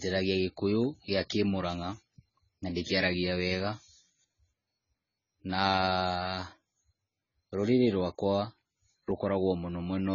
gĩkũyũ gĩa kĩmũrang'a na ndĩkĩaragia wega na rũrĩrĩ rwakwa rũkoragũo mwena